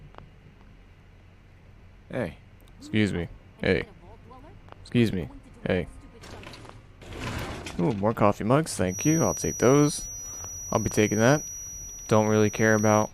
Hey. Excuse me. Hey. Excuse me. Hey. Ooh, more coffee mugs. Thank you. I'll take those. I'll be taking that. Don't really care about